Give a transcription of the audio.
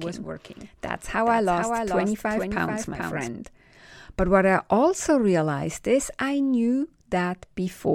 was working. That's how I lost 25 pounds, my friend. But what I also realized is I knew that before